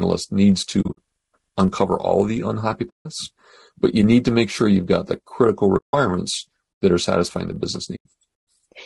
analyst needs to uncover all of the unhappy paths, but you need to make sure you've got the critical requirements that are satisfying the business need.